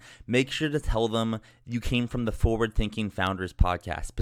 make sure to tell them you came from the Forward Thinking Founders podcast.